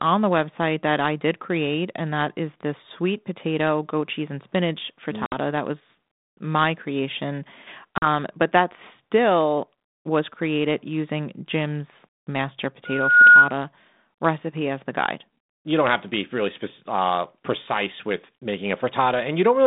on the website that I did create, and that is the sweet potato, goat cheese, and spinach frittata. Mm. That was my creation, um, but that still was created using Jim's master potato frittata recipe as the guide. You don't have to be really spe- uh, precise with making a frittata, and you don't really